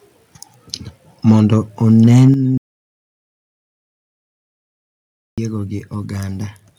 Mondo onen oyiego gi oganda.